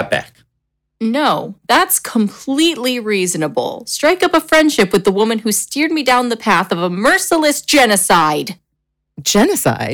back. No, that's completely reasonable. Strike up a friendship with the woman who steered me down the path of a merciless genocide. Genocide?